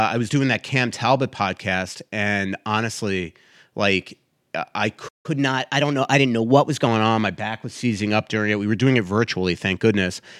I was doing that Cam Talbot podcast, and honestly, like uh, I could not, I don't know, I didn't know what was going on. My back was seizing up during it. We were doing it virtually, thank goodness.